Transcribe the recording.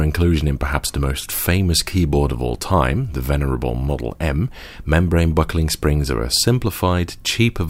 inclusion in perhaps the most famous keyboard of all time, the venerable Model M, membrane buckling springs are a simplified, cheaper